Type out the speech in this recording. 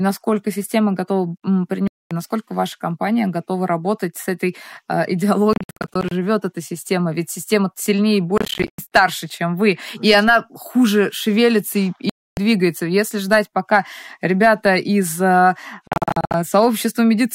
насколько система готова принимать, насколько ваша компания готова работать с этой э, идеологией, в которой живет эта система. Ведь система сильнее, больше и старше, чем вы, и она хуже шевелится и, и, двигается. Если ждать, пока ребята из э, сообщества